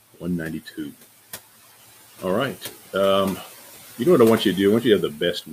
192. All right. Um, you know what I want you to do? I want you to have the best